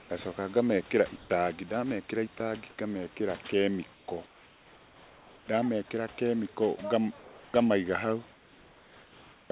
ngacoka ngamekĩra itangi. Ndamekĩra itangi ngamekĩra kemiko, ndamekĩra kemiko, ngamaiga hau,